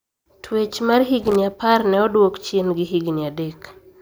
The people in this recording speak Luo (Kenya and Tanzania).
Twech mar higni apar ne odwok chien gi higni adek